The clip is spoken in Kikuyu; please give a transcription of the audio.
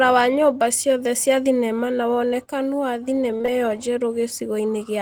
wa nyũmba ciothe cia thenema na wonekanu wa thenema ĩyo njerũ gĩcigo-inĩ